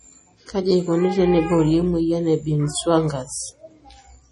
Kaji ikoni teneibori emoyian e Binswanger's?